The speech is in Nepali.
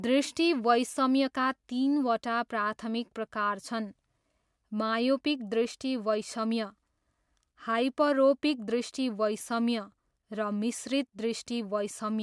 दृष्टिवैषम्यका तिनवटा प्राथमिक प्रकार छन्, मायोपिक दृष्टिवैषम्य, हाइपरोपिक दृष्टिवैषम्य, र मिश्रित दृष्टिवैषम्य।